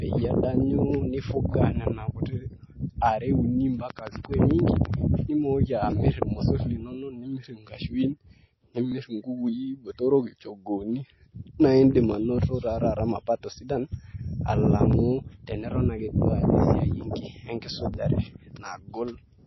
peyie edanyu ni fuga nena kuti are uni mpaka zikuwe mingi, nimooki amir irmosor linonok nimir inkashuin, nimir inkukui botorok ilchogooni, naa idim anoto ta taata mapato sidan, alang'u teniton ake duo alo esiai enkisujare nagol